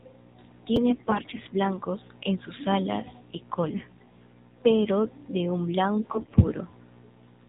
Tiene parches blancos en sus alas y cola, pero de un blanco puro.